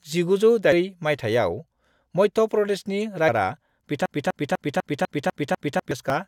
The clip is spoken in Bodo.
1984 माइथायाव, मध्य प्रदेशनि सोरखारा बिथांखौ मांगेशकर